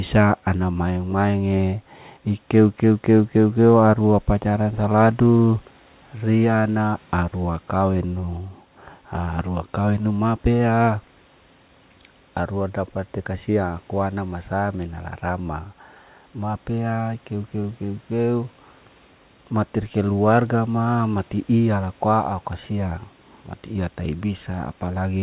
bisa karna maeng maeng ee ikeu keu keu keu keu arua pacarane terladu riya na arua kawenu, arua kawenu ma pea arua dapate kasiang kuana masa menala rama mapea ikeu keu keu keu matir keluarga ma mati iya laku aa kasiang matia tahi bisa apalagi